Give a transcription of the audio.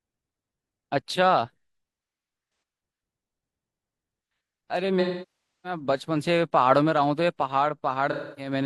अच्छा अरे मेरा बचपन से पहाड़ों में रहा हूँ तो ये पहाड़ पहाड़ मैंने